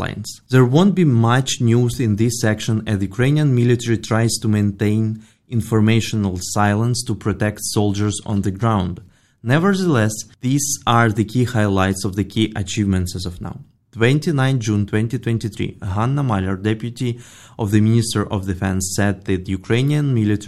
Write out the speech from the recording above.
lines. There won't be much news in this section as the Ukrainian military tries to maintain informational silence to protect soldiers on the ground. Nevertheless, these are the key highlights of the key achievements as of now. 29 June 2023, Hanna Malyar, deputy of the Minister of Defense, said that Ukrainian military